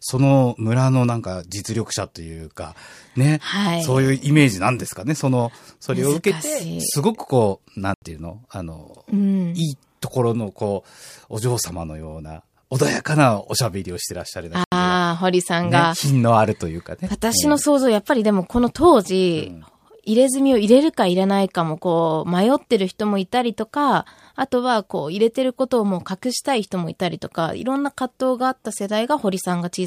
その村のなんか実力者というかね、はい、そういうイメージなんですかねそのそれを受けてすごくこうなていうのあの、うん、いいところのこうお嬢様のような穏やかなおしゃべりをしてらっしゃるなああ堀さんが、品のあるというかね私の想像、やっぱりでもこの当時、うん入れ墨を入れるか入れないかもこう迷ってる人もいたりとかあとはこう入れてることをもう隠したい人もいたりとかいろんな葛藤があった世代が堀さんが小